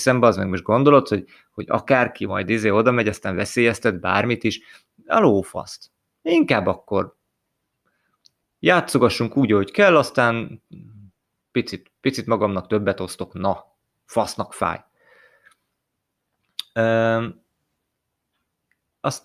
hiszen az meg most gondolod, hogy, hogy akárki majd izé oda megy, aztán veszélyeztet bármit is, a lófaszt. Inkább akkor játszogassunk úgy, ahogy kell, aztán picit, picit magamnak többet osztok, na, fasznak fáj. Ö,